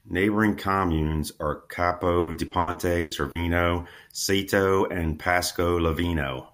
Neighbouring communes are Capo di Ponte, Cerveno, Ceto and Paisco Loveno.